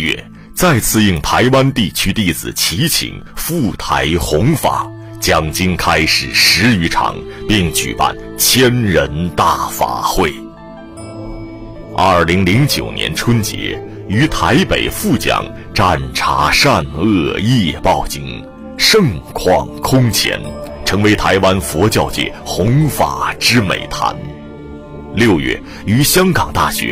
月，再次应台湾地区弟子祈请，赴台弘法，讲经开始十余场，并举办千人大法会。二零零九年春节，于台北富江战茶善恶业报经》，盛况空前，成为台湾佛教界弘法之美谈。六月于香港大学